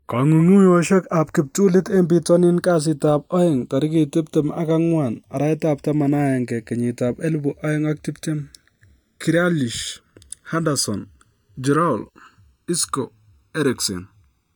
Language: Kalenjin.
Kong'ung'unyosiek ab kiptulit en bitoni kasitab aeng 24/11/2020: Grealish, Henderson, Giroud, Isco, Eriksen